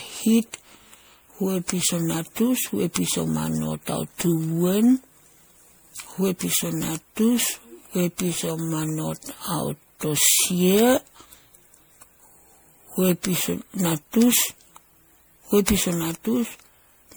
tohit, huepis o natus huepis o manot ao tuwen, huepis o natus huepis o manot ao tosia, huepis o natus- huepis o natus